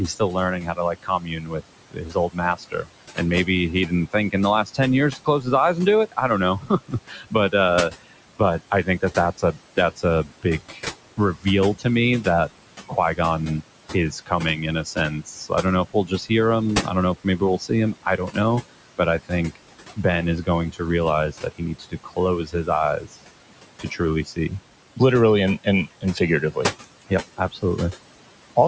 he's still learning how to like commune with his old master. And maybe he didn't think in the last 10 years to close his eyes and do it. I don't know. but, uh, but I think that that's a, that's a big reveal to me that Qui Gon is coming in a sense. I don't know if we'll just hear him. I don't know if maybe we'll see him. I don't know. But I think Ben is going to realize that he needs to close his eyes to truly see. Literally and, and, and figuratively. Yep, absolutely.